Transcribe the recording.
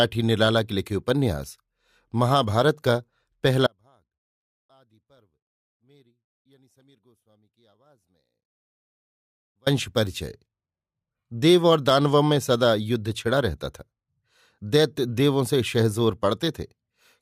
त्रिपाठी निराला के लिखे उपन्यास महाभारत का पहला वंश परिचय देव और दानवों में सदा युद्ध छिड़ा रहता था दैत्य देवों से शहजोर पड़ते थे